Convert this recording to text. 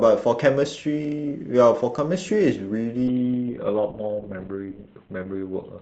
but for chemistry ya for chemistry is really a lot more memory memory work lah